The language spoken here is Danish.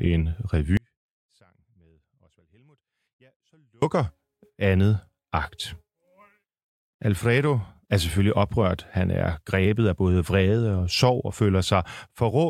en lukker andet akt. Alfredo er selvfølgelig oprørt. Han er grebet af både vrede og sorg og føler sig forrådt